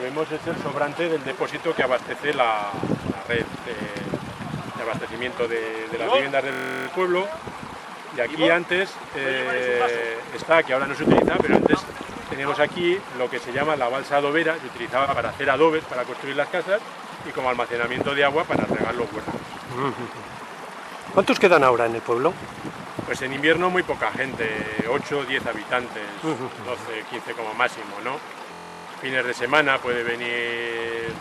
vemos es el sobrante del depósito que abastece la, de, abastecimiento de, las viviendas del pueblo. Y aquí antes eh, está, que ahora no se utiliza, pero antes teníamos aquí lo que se llama la balsa adobera, se utilizaba para hacer adobes, para construir las casas y como almacenamiento de agua para regar los huertos. ¿Cuántos quedan ahora en el pueblo? Pues en invierno muy poca gente, 8, 10 habitantes, 12, 15 como máximo, ¿no? Fines de semana puede venir